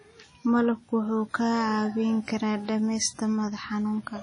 Malabku wuxuu kaa caawin karaa dhimista madax xanuunka.